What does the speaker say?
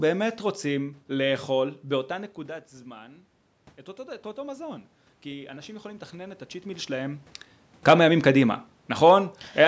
באמת רוצים לאכול באותה נקודת זמן את אותו, את אותו מזון? כי אנשים יכולים לתכנן את הצ'יט מיל שלהם כמה ימים קדימה. נכון?